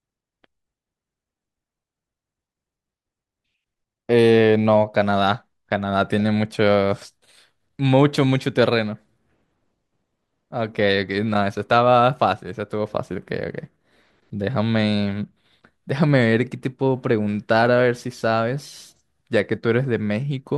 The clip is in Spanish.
Eh, no, Canadá. Canadá tiene mucho, mucho, mucho terreno. Ok, ok, no, eso estaba fácil, eso estuvo fácil, ok, ok. Déjame, déjame ver qué te puedo preguntar, a ver si sabes, ya que tú eres de México.